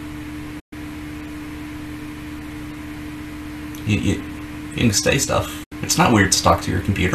you, you, you can stay stuff. It's not weird to talk to your computer